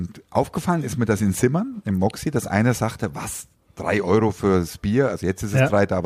aufgefallen ist mir das in Zimmern, im Moxie, dass einer sagte, was, drei Euro fürs Bier, also jetzt ist es ja. drei, da